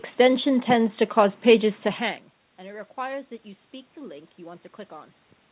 extension tends to cause pages to hang, and it requires that you speak the link you want to click on.